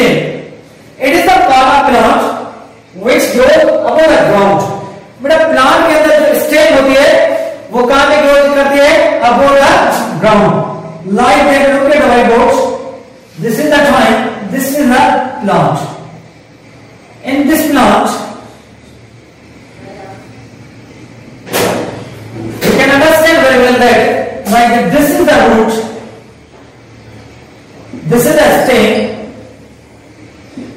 stem it is a part of plant which grow above the ground बेटा plant के अंदर जो stem होती है वो कहां पे ग्रोथ करती है above the ground like that look at white board this is the time this is the plant in this plant like that this is the root this is the stem